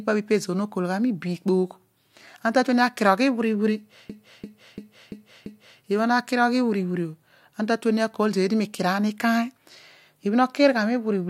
ipa bho ezoor kua gha kua ibiikpoogh, ana ta tueni akirogh iwuri wiri ibha ana na kirogh iwiri wiri obho ana tatueni akol zeedi miiuiran ikaany obha no kir gha mi wiri